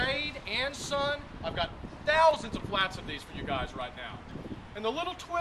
shade and sun. I've got thousands of flats of these for you guys right now. And the little twist